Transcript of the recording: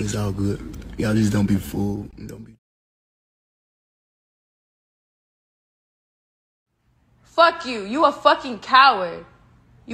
it's all good. Y'all just don't be fooled don't be Fuck you. You a fucking coward.